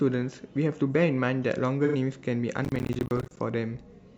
students we have to bear in mind that longer names can be unmanageable for them